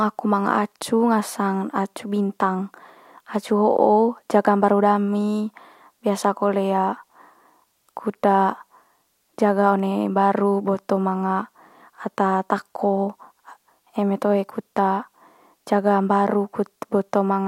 aku manga acu ngasang'n acu bintang. Acu jaga mbaru dami biasa kole kut jaga one mbaru boto manga ata tako, eme toe kut jaga mbaru kut boto manga